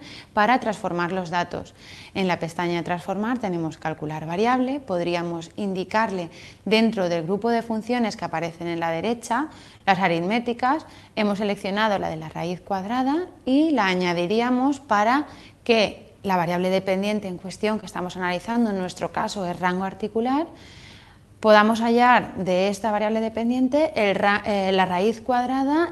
para transformar los datos. En la pestaña Transformar tenemos Calcular variable, podríamos indicarle dentro del grupo de funciones que aparecen en la derecha las aritméticas, hemos seleccionado la de la raíz cuadrada y la añadiríamos para que la variable dependiente en cuestión que estamos analizando, en nuestro caso es rango articular, podamos hallar de esta variable dependiente eh, la raíz cuadrada